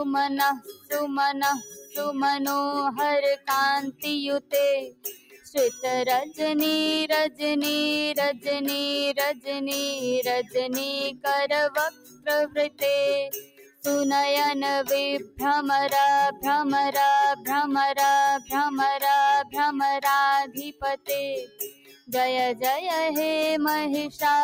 सुमनः सुमनः सुमनोहरकान्तियुते श्रितरजनी रजनी रजनी रजनी रजनी करवक्त्रवृते सुनयन विभ्रमरा भ्रमरा भ्रमरा भ्रमरा भ्रमराधिपते जय जय हे